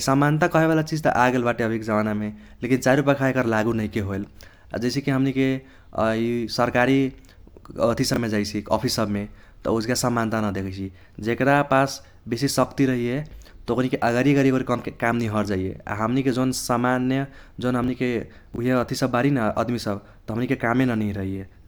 समानता कहेवाला चिज त आगेल बाटे अभिके जावानामे लेकिन चारुपाखा एकर लागू नैखे होएल । आ जैसे कि हमनीके है सरकारी अथि सबमे जाईसी ऑफिस सबमे त उजगा समानता न देखैसि। जेकारा पास बेसी सक्ति रहैये त ओकनीके अगारि अगारि काम निहर जाइये। आ हमनीके जौन सामान्य जौन हमनीके उइहे अथि सब बारी न अदमी सब त हमनीके कामे न निहरैये